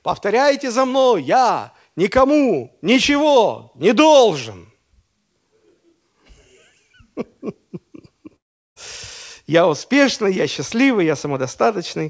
Повторяйте за мной, я никому ничего не должен. Я успешный, я счастливый, я самодостаточный.